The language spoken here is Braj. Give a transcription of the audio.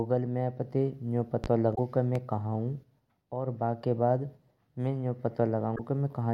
गूगल मैप ते न्जु पतो लगायुंगो के मे कहां हौं। और बाके बाद मे न्यू पतो लगायुंगो के मे कहां